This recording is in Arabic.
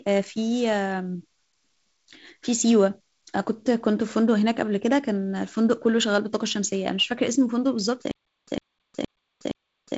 آه في آه في سيوة آه كنت كنت في فندق هناك قبل كده كان الفندق كله شغال بالطاقة الشمسية انا مش فاكرة اسم الفندق بالظبط لان